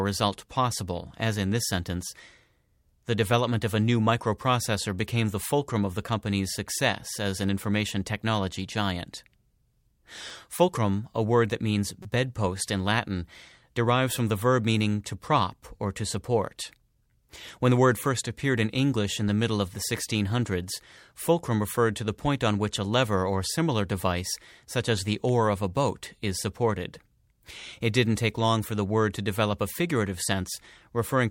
result possible, as in this sentence. The development of a new microprocessor became the fulcrum of the company's success as an information technology giant. Fulcrum, a word that means bedpost in Latin, derives from the verb meaning to prop or to support. When the word first appeared in English in the middle of the 1600s, fulcrum referred to the point on which a lever or similar device, such as the oar of a boat, is supported. It didn't take long for the word to develop a figurative sense, referring